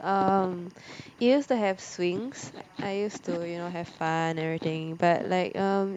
um it used to have swings I used to you know have fun and everything but like um